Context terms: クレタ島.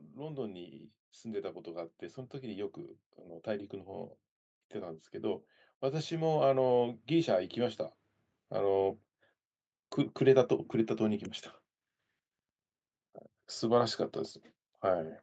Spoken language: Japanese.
ロンドンに住んでたことがあって、その時によくあの大陸の方行ってたんですけど、私もあの、ギリシャ行きました。あの、ク、クレタ島、クレタ島に行きました。素晴らしかったです。はい。